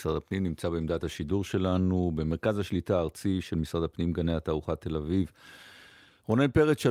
הפנים, נמצא בעמדת השידור שלנו, במרכז השליטה הארצי של משרד הפנים, גני התערוכה תל אביב. רונן פרץ,